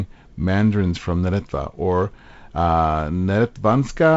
mandarins from Neretva or uh, Neretvanska